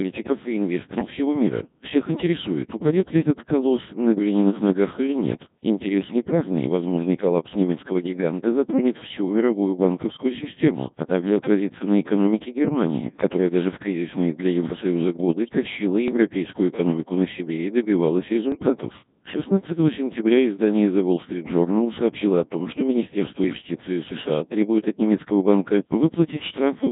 политиков и инвесторов всего мира. Всех интересует, упадет ли этот колосс на глиняных ногах или нет. Интерес не праздный, возможный коллапс немецкого гиганта затронет всю мировую банковскую систему, а также отразится на экономике Германии, которая даже в кризисные для Евросоюза годы тащила европейскую экономику на себе и добивалась результатов. 16 сентября издание The Wall Street Journal сообщило о том, что Министерство юстиции США требует от немецкого банка выплатить штрафы в